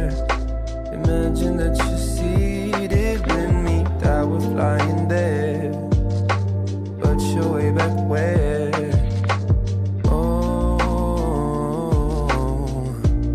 way back when. Oh,